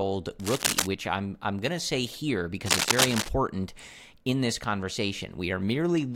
old rookie, which I'm, I'm going to say here because it's very important in this conversation. We are merely